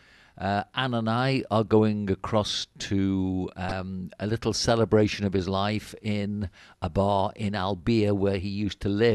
uh, Anne and I are going across to um, a little celebration of his life in a bar in Albir where he used to live.